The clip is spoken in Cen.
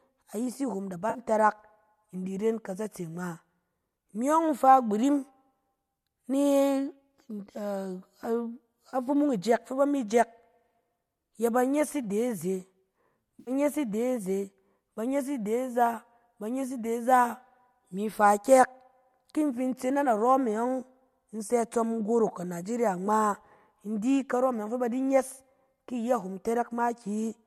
ayisi hom da ban tarak, in di ren kazatse ngma. Imi yɔng in fa gbirim, ni na afumung ijɛk fɛ ba mi jɛk, ƴɛ ba nyes ide azen, ba nyes ide zen, ba nyes ide aza, ba nyes ide za, imi fa kƴɛk. Ki in fin tse na narɔ me yɔng, in sɛ itsɔm in gorok anajera ngma in di karɔ me yɔng fɛ ba di nyes, ki iyɛ hom tɛrɛk makiyi.